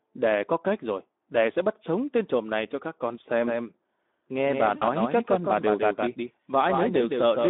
để có cách rồi, để sẽ bắt sống tên trộm này cho các con xem. Nghe bà nói các con bà đều gạt đi, và ai nấy đều sợ đêm